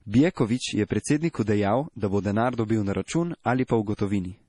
Bjeković je predsedniku dejal, da bo denar dobil na račun ali pa v gotovini.